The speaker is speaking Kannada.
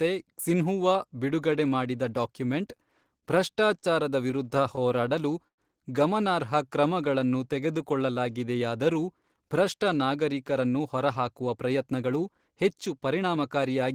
ಕ್ಸಿನ್ಹುವಾ ಬಿಡುಗಡೆ ಮಾಡಿದ ಡಾಕ್ಯುಮೆಂಟ್, ಭ್ರಷ್ಟಾಚಾರದ ವಿರುದ್ಧ ಹೋರಾಡಲು "ಗಮನಾರ್ಹ" ಕ್ರಮಗಳನ್ನು ತೆಗೆದುಕೊಳ್ಳಲಾಗಿದೆಯಾದರೂ, ಭ್ರಷ್ಟ ನಾಗರಿಕರನ್ನು ಹೊರಹಾಕುವ ಪ್ರಯತ್ನಗಳು ಹೆಚ್ಚು ಪರಿಣಾಮಕಾರಿಯಾಗಿರಬೇಕು